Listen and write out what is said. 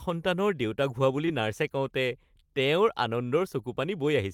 সন্তানৰ দেউতাক হোৱা বুলি নাৰ্ছে কওঁতে তেওঁৰ আনন্দৰ চকুপানী বৈ